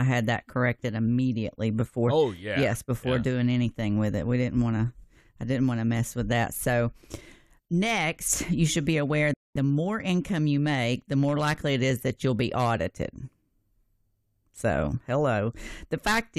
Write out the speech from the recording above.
had that corrected immediately before. Oh, yeah. Yes, before yeah. doing anything with it. We didn't want to, I didn't want to mess with that. So, Next, you should be aware the more income you make, the more likely it is that you'll be audited. So, hello. The fact